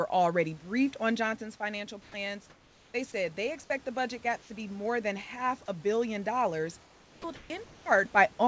were already briefed on Johnson's financial plans. They said they expect the budget gap to be more than half a billion dollars, fueled in part by